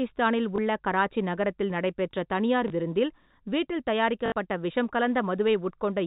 பாகிஸ்தானில் உள்ள கராச்சி நகரத்தில் நடைபெற்ற தனியார் விருந்தில் வீட்டில் தயாரிக்கப்பட்ட விஷம் கலந்த மதுவை உட்கொண்ட